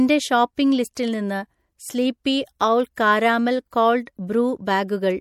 എന്‍റെഷോപ്പിംഗ് ലിസ്റ്റിൽ നിന്ന് sleepy owl caramel cold brew ബാഗുകൾ,